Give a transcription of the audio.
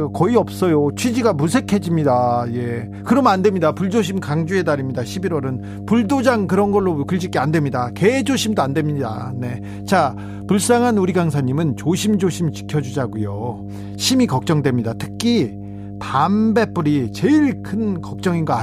거의 없어요. 취지가 무색해집니다. 예. 그러면 안 됩니다. 불조심 강주의 달입니다. 11월은. 불도장 그런 걸로 글짓게안 됩니다. 개조심도 안 됩니다. 네. 자, 불쌍한 우리 강사님은 조심조심 지켜주자고요. 심히 걱정됩니다. 특히 담배불이 제일 큰 걱정인 거